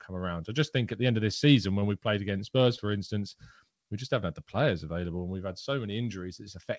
come around. I just think at the end of this season, when we played against Spurs, for instance, we just haven't had the players available, and we've had so many injuries that it's affected